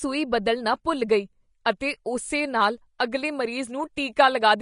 ਸੂਈ ਬਦਲਣਾ ਭੁੱਲ ਗਈ ਅਤੇ ਉਸੇ ਨਾਲ ਅਗਲੇ ਮਰੀਜ਼ ਨੂੰ ਟੀਕਾ ਲਗਾ